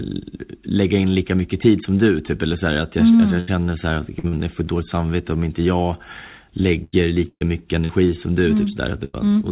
lägga in lika mycket tid som du typ. Eller så här, att jag, mm. jag känner så här, att men jag får dåligt samvete om inte jag lägger lika mycket energi som du. Typ, mm. Typ så där, att det var, mm. Och